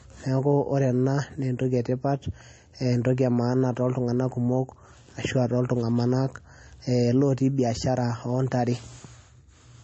neeku ore ena nentoki etipat entoki e maana toltung'anak kumok ashua toltung'anak eh, lotii biashara ontare.